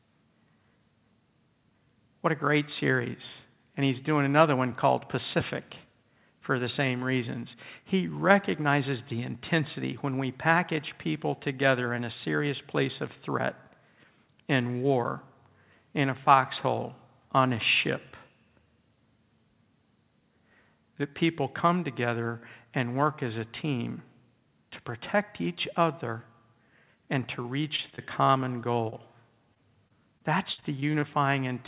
What a great series! And he's doing another one called Pacific for the same reasons. He recognizes the intensity when we package people together in a serious place of threat, in war, in a foxhole, on a ship. That people come together and work as a team to protect each other and to reach the common goal. That's the unifying